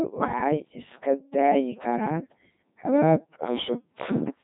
waxay isku dayi karaan habab cusub.